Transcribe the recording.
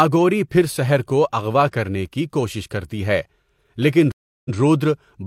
ناگوری پھر سحر کو اغوا کرنے کی کوشش کرتی ہے لیکن رودرا